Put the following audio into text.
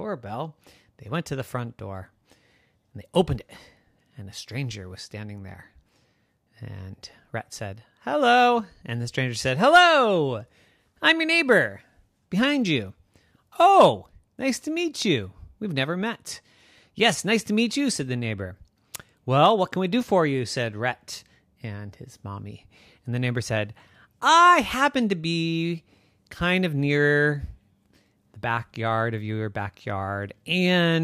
doorbell. They went to the front door and they opened it, and a stranger was standing there. And Rhett said, Hello. And the stranger said, Hello. I'm your neighbor behind you. Oh, nice to meet you. We've never met. Yes, nice to meet you, said the neighbor. Well, what can we do for you? said Rhett and his mommy. And the neighbor said, I happen to be kind of near the backyard of your backyard, and